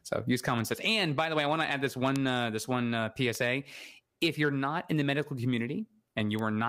so use common sense. And by the way, I want to add this one uh, this one uh, PSA. If you're not in the medical community and you are not